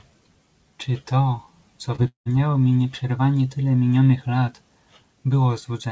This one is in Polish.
"Czy to, co wypełniało mi nieprzerwanie tyle minionych lat, było